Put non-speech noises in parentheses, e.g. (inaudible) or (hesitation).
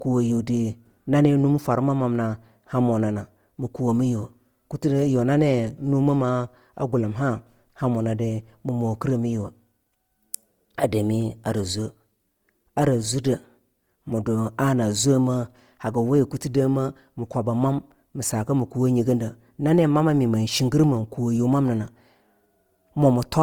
kuwoyodi nane num farmamamma hamuna na mu kuwomii yuwoh kuti yunane num ema gulumha hamuanadi mii mokiremi yuwoh (hesitation) ada mi ara zwa ara zudde (unintelligible) hagi we kutidemi mii kwaba man saka mii kuwo nyi giden nani mammomi man shingir man kuwoyi man nina mo mu